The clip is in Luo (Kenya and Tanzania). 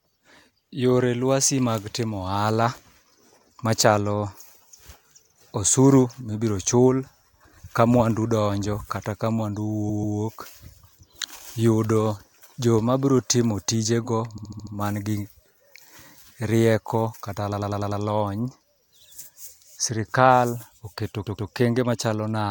Yore lwasi mag timo ohala machalo osuru mibiro chul ka mwandu donjo kata kamwandu wuok. Yudo joma bro timo tije go man gi rieko kata lony, sirikal oketo okenge ma chalo